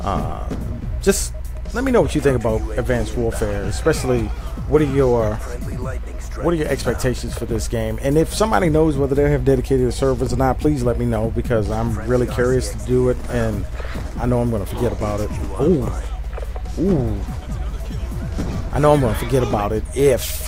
uh, just let me know what you think about Advanced Warfare, especially what are your what are your expectations for this game? And if somebody knows whether they have dedicated servers or not, please let me know because I'm really curious to do it, and I know I'm going to forget about it. Ooh, ooh, I know I'm going to forget about it if